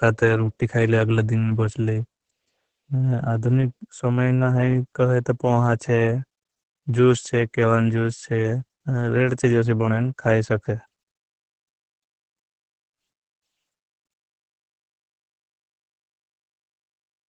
रोटी खाई ल अगले दिन आधुनिक समे ने कहा। जाई ते पोहा छे जूस छे केला ने जूस छे रेड छे। जूस बनाई खा सकीं।